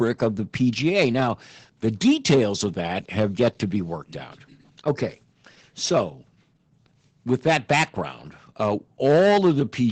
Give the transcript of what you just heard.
of the PGA. Now, the details of that have yet to be worked out. Okay, so with that background, uh, all of the